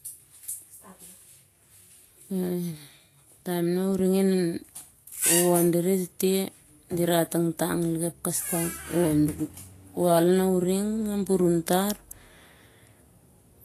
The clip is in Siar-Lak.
Ep taem nah uring e wowo dira e tete dira atangtang lik ep wol nah uring a burun tar.